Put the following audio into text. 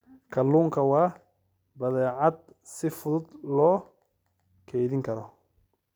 Kalluunku waa badeecad si fudud loo kaydin karo.